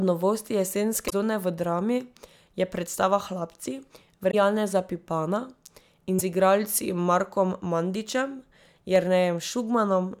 novosti jesenske sezone v Drami je predstava Hlapci v Janeza Pipana z igralci Markom Mandićem, Jernejem Šugmanom,